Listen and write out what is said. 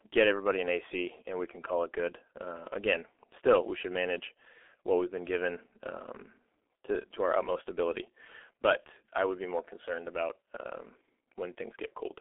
get everybody an AC and we can call it good. Uh, again, still, we should manage what we've been given um, to, to our utmost ability. But I would be more concerned about um, when things get cold.